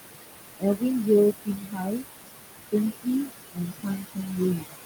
Alvin Yeo Khirn Hai Shen Xi and Pan Cheng Lui